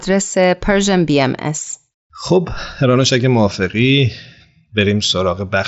آدرس Persian BMS خب رانوش اگه موافقی بریم سراغ بخش